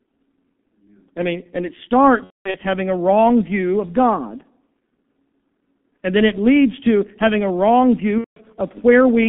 Amen. I mean, and it starts with having a wrong view of God. And then it leads to having a wrong view of where we